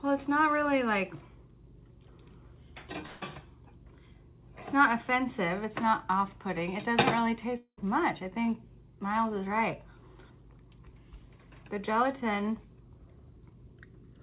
Well, it's not really like it's not offensive. It's not off-putting. It doesn't really taste much. I think Miles is right. The gelatin,